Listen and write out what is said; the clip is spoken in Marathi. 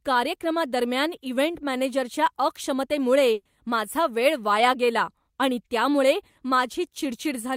कार्यक्रमादरम्यान इव्हेंट मॅनेजरच्या अक्षमतेमुळे माझा वेळ वाया गेला आणि त्यामुळे माझी चिडचीड झाली.